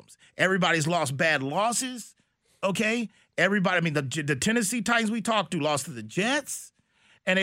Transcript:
Everybody's lost bad losses. Okay. Everybody, I mean, the, the Tennessee Titans we talked to lost to the Jets and they